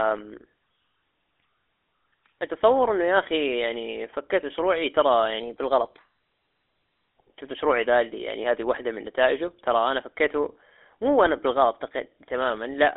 أم... اتصور انه يا اخي يعني فكيت مشروعي ترى يعني بالغلط شفت مشروعي ذا اللي يعني هذه واحدة من نتائجه ترى انا فكيته مو انا بالغلط تماما لا